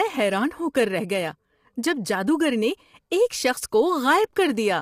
حیران ہو کر رہ گیا جب جادوگر نے ایک شخص کو غائب کر دیا!